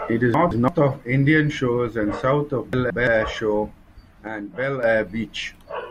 It is north of Indian Shores and south of Belleair Shore and Belleair Beach.